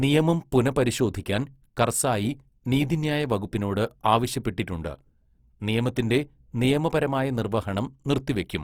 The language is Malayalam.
നിയമം പുനപരിശോധിക്കാൻ കർസായി നീതിന്യായ വകുപ്പിനോട് ആവശ്യപ്പെട്ടിട്ടുണ്ട്, നിയമത്തിന്റെ നിയമപരമായ നിർവ്വഹണം നിർത്തിവയ്ക്കും.